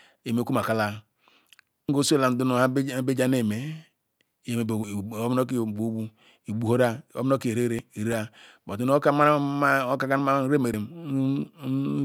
lmeku maka la nge osa ohu nyewejia neme iheme bu oburu kunè ogbu ogbu igbuhuiro-a oburu kune be-ere ireh but noh okanma nrem-ere